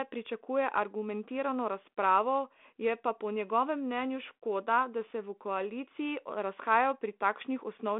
pričakuje argumentirano razpravo, je pa po njegovem mnenju škoda, da se v koaliciji razhajajo pri takšnih osnovnih